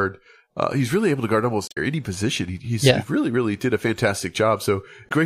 uh, he's really able to guard almost any position. He yeah. really, really did a fantastic job. So great